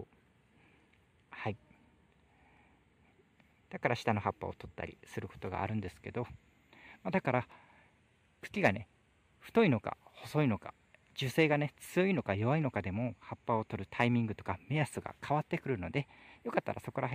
はい。だから下の葉っぱを取ったりすることがあるんですけど、まあ、だから、茎がね、太いのか細いのか樹勢がね、強いのか弱いのかでも葉っぱを取るタイミングとか目安が変わってくるので、よかったらそこら